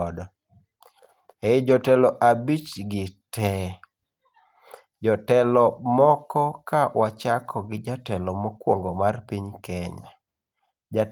e yi jotelo abich gi te, jotelo moko ka wachako kawachako gi jatelo mokuongo' e piny Kenya ,